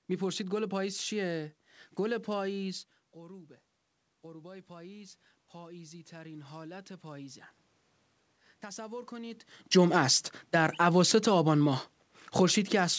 میپرسید گل پاییز چیه؟ گل پاییز غروبه غروبای پاییز پاییزی ترین حالت پاییزن تصور کنید جمعه است در عواست آبان ماه خورشید که از